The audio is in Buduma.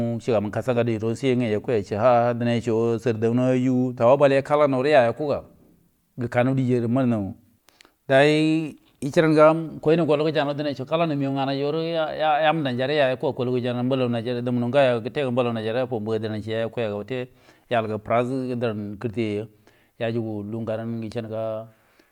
shugaban kasa ngade ironsiyen yaku yace ha dinai co ro sardauna yu tafabelewa yu, kalanaru yakkuwa ge kanu diyyarun ga wanu nge mego nganu ri yanu danja re yayakkuga dammuno kettea, mego nyayo dammunoi najeriya afabua yen damno mukai najeriya yen yal ge frange diran kirtiyu yani yojugu lugu ngadan caniga